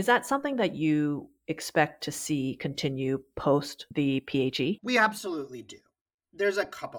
that something that you expect to see continue post the PHE? We absolutely do. There's a couple